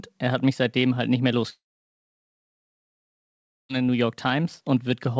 er hat mich seitdem halt nicht mehr losgelassen. von der New York Times und wird